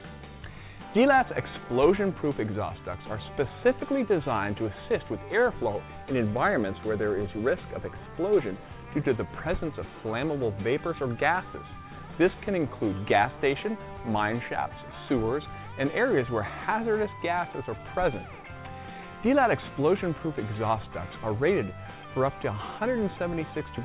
Deelat's explosion-proof exhaust ducts are specifically designed to assist with airflow in environments where there is risk of explosion due to the presence of flammable vapors or gases. This can include gas station, mine shafts, sewers, and areas where hazardous gases are present. Deelat explosion-proof exhaust ducts are rated for up to 176 degrees